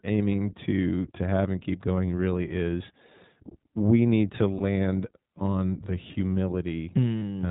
aiming to to have and keep going. Really is we need to land on the humility mm.